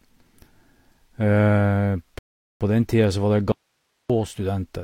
På den tida så var det få studenter.